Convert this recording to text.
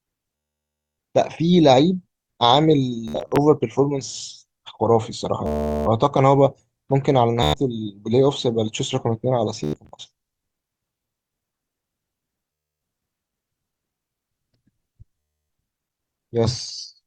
لا في لعيب عامل اوفر بيرفورمانس خرافي الصراحه اتوقع ان هو بقى ممكن على نهايه البلاي اوفس يبقى التشيس رقم اتنين على سياكم اصلا يس